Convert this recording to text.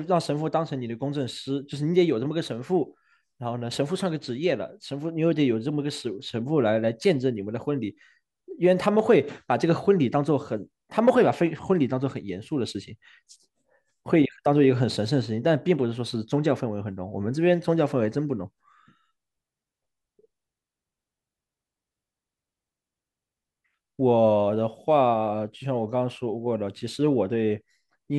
让神父当成你的公证师，就是你得有这么个神父。然后呢，神父算个职业了，神父你又得有这么个神神父来来见证你们的婚礼，因为他们会把这个婚礼当做很，他们会把非婚礼当做很严肃的事情，会当做一个很神圣的事情，但并不是说是宗教氛围很浓。我们这边宗教氛围真不浓。我的话，就像我刚刚说过的，其实我对因